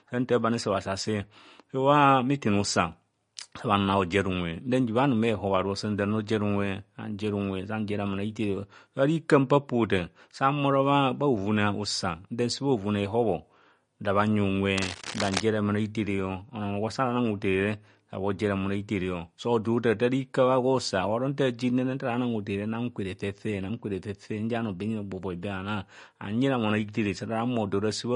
sa nthaa be ani, sa bhakubho bhasa se so bhaa meeting usa adabha nnangojer unwe. Nda nji bha- anume ehob aru sa nza nra ojer unwe. Sa nje unwe, sanjerr ramon a hithene. Ara ika mpoapo hothaa san bhoro bhahovvne usa, nda nse bhahovune ehob o, ada bhanyi unwe nda njer ramon a hithere, onwo oho- ono gwa oso ara onang hothere, sa bho jer ramon a hithero, sa nza bothaarathaa ara ika bhausa bhoro ntan aji nre, sa ara anang hothere gwa anan kwe refe fe nang kwe ref- fe nzia bhanoo benfene an nyi do ramon a hithere jaa rahume do rase